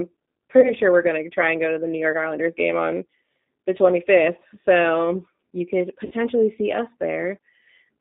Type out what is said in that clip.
pretty sure we're going to try and go to the New York Islanders game on the 25th. So you could potentially see us there.